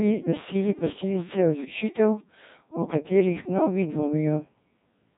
nosili posledice odločitev, o katerih mnogi dvomijo?